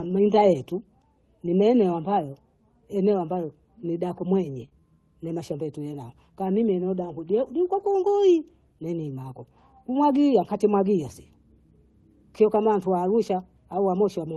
Aminda yetu, ni neneo ambayo eneo ambayo ni daku mwenye, ni mashamba yetu yinao, kama mimi niyodangudwo duko kongoi, minyi mako. kumwagia hatimwagi si, kio nkama antu Arusha au wa Moshi